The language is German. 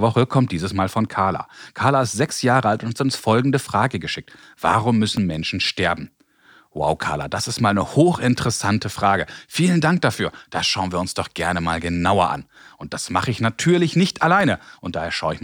Woche kommt dieses Mal von Carla. Carla ist sechs Jahre alt und uns uns folgende Frage geschickt. Warum müssen Menschen sterben? Wow, Carla, das ist mal eine hochinteressante Frage. Vielen Dank dafür. Das schauen wir uns doch gerne mal genauer an. Und das mache ich natürlich nicht alleine. Und daher schaue ich